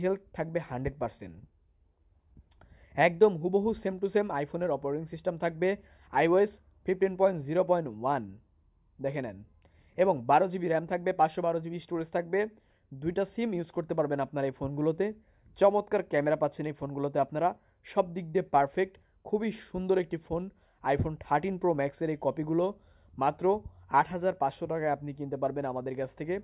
health থাকবে hundred percent একদম হুবহু সেম টু সেম আইফোনের অপারেটিং সিস্টেম থাকবে iOS fifteen point zero point one দেখে নেন এবং বারো জিবি র্যাম থাকবে পাঁচশো বারো জিবি স্টোরেজ থাকবে দুইটা সিম ইউজ করতে পারবেন আপনার এই ফোনগুলোতে চমৎকার ক্যামেরা পাচ্ছেন এই ফোনগুলোতে আপনারা সব দিক দিয়ে পারফেক্ট খুবই সুন্দর একটি ফোন আইফোন থার্টিন প্রো ম্যাক্সের এই কপিগুলো মাত্র আট হাজার পাঁচশো টাকায় আপনি কিনতে পারবেন আমাদের কাছ থেকে